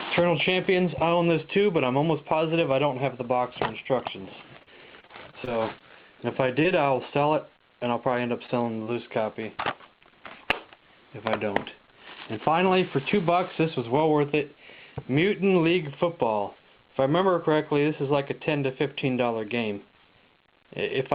Eternal Champions, I own this too, but I'm almost positive I don't have the box or instructions. So, if I did, I'll sell it, and I'll probably end up selling the loose copy if I don't. And finally, for two bucks, this was well worth it, Mutant League Football. If I remember correctly, this is like a 10 to $15 game, if